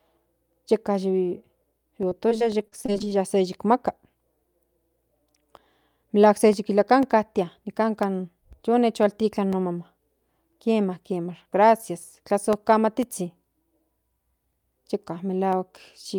yeka ti totoya yeka se yiyas yeka se kilmaka melahuak se yikilia kanka tia tu nichaltiklan no maman kiema kiema gracias tlazolkazhizhin yeka melahuak